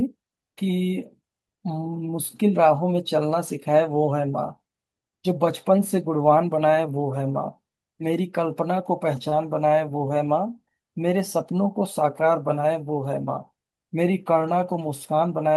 कि मु- मुश्किल राहों में चलना सिखाए वो है माँ जो बचपन से गुणवान बनाए वो है माँ मेरी कल्पना को पहचान बनाए वो है माँ मेरे सपनों को साकार बनाए वो है माँ मेरी करुणा को मुस्कान बनाए